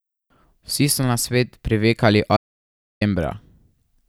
Vsi so na svet privekali decembra.